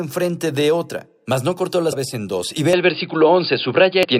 enfrente de otra. Mas no cortó las aves en dos. Y ve el versículo 11, subraya